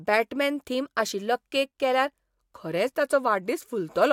Batman theme आशिल्लो cake केल्यार खरेंच ताचो वाडदीस फुलतलो!